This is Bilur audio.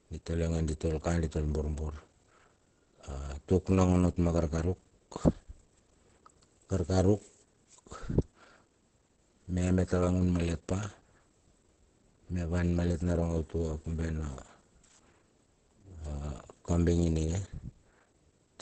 ditol ionge ditol ka ditol borbor a tuk nangot ma karkaruk. Karkaruk, mea mea tavangun malet pa, mea van malet naronge utua kube na kabing ininge